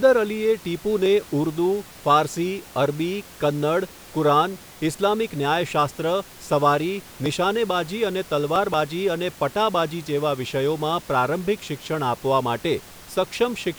હૈદર અલીએ ટીપુને ઉર્દૂ, ફારસી, અરબી, કન્નડ, કુરાન, ઇસ્લામિક ન્યાયશાસ્ત્ર, સવારી, નિશાનેબાજી અને તલવારબાજી અને પટાબાજી જેવા વિષયોમાં પ્રારંભિક શિક્ષણ આપવા માટે સક્ષમ